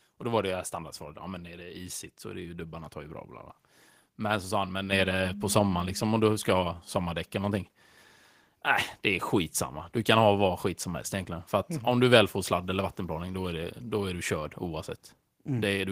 Och då var det standardsvaret, ja men är det isigt så är det ju dubbarna tar ju bra bla bla. Men så sa han, men är det på sommaren liksom om du ska ha sommardäck eller någonting? Nej, det är skitsamma. Du kan ha vad skit som helst egentligen. För att mm. om du väl får sladd eller vattenblåning då är, det, då är du körd oavsett. Mm. Det, du